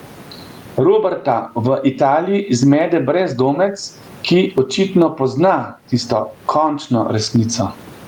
Roberta v Italiji zmede brezdomec, ki očitno pozna tisto končno resnico.